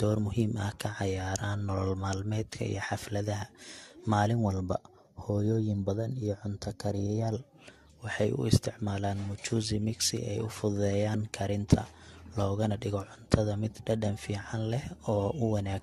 door muhiim ah ka ciyaaraan nolol maalmeedka iyo xafladaha. Maalin walba, hooyooyin badan iyo cunto kariyayaal waxay u isticmaalaan mchuzi mix si ay u fududeeyaan karinta, loogana dhigo cuntada mid dhadhan fiican leh oo u wanaagsan